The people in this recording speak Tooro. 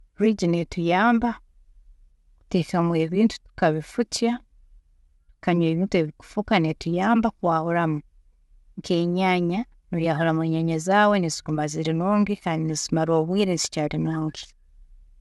Fridge netuyamba kuteekamu ebintu tukabifukya, tukanywa ebintu ebikufuka netuyamba kwahuramu nk'enyaanya, noyahuramu enyaanya zaawe niziiguma ziri nungi kandi nizimara obwiire zikyari nungi.